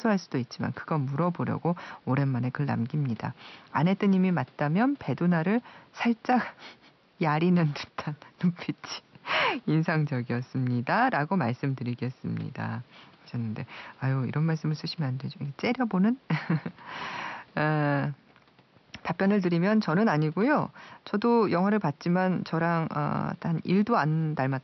수도 있지만 그거 물어보려고 오랜만에 글 남깁니다. 아내 뜨님이 맞다면 배두나를 살짝 야리는 듯한 눈빛이 인상적이었습니다. 라고 말씀드리겠습니다. 하셨는데, 아유, 이런 말씀을 쓰시면 안 되죠. 째려보는? 어, 답변을 드리면 저는 아니고요. 저도 영화를 봤지만 저랑 어, 단 1도 안